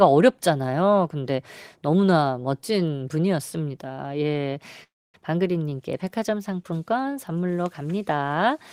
어렵잖아요. 근데 너무나 멋진 분이었습니다. 예. 방그린님께 백화점 상품권 선물로 갑니다.